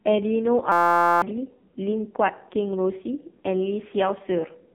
Eddino Hadi Lim Guat Kheng Rosie and Lee Seow Ser